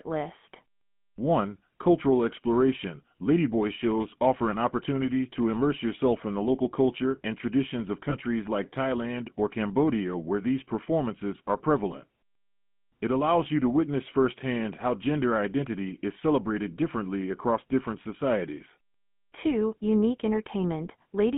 list? 1 cultural exploration, Ladyboy shows offer an opportunity to immerse yourself in the local culture and traditions of countries like Thailand or Cambodia where these performances are prevalent. It allows you to witness firsthand how gender identity is celebrated differently across different societies. 2. Unique entertainment.